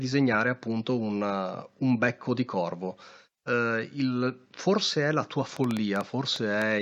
disegnare appunto un, un becco di corvo. Eh, il, forse è la tua follia, forse è